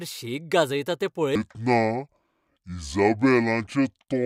शेक गाजयता तें पळयतना इसाबेलाचें